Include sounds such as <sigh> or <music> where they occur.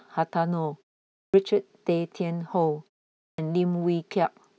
<unintelligible> Richard Tay Tian Hoe and Lim Wee Kiak